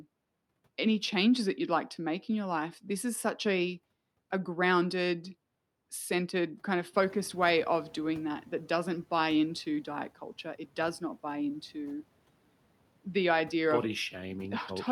any changes that you'd like to make in your life, this is such a a grounded, centered, kind of focused way of doing that that doesn't buy into diet culture. It does not buy into the idea body of shaming, totally,